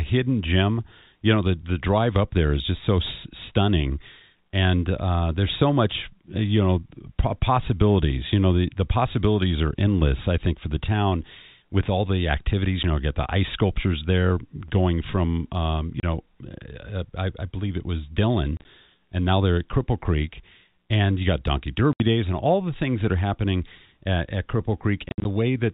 hidden gem. You know, the the drive drive up there is just so s- stunning and uh, there's so much you know possibilities you know the, the possibilities are endless i think for the town with all the activities you know get the ice sculptures there going from um, you know uh, I, I, believe it was dillon and now they're at cripple creek and you got donkey derby days and all the things that are happening at, at Cripple Creek and the way that